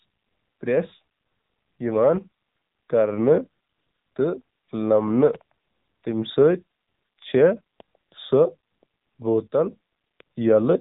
بوتل